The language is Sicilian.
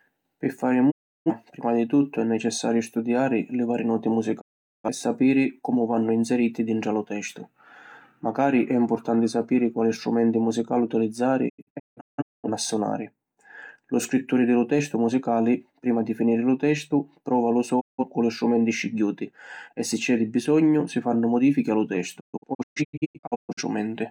Pi fari musica prima di tuttu è necessariu studiari li vari noti musicali sapiri comu vannu inseriti dintra di lu testu. Macari è mpurtanti sapiri quali strumenti musicali utilizzari e quannu hannu a sunari. Lu scritturi di lu testu musicali prima di finiri lu testu, prova lu sonu cu li strumenti scigghiuti e si c’è di bisognu si fannu modifichi a lu testu o scegghi autri strumenti.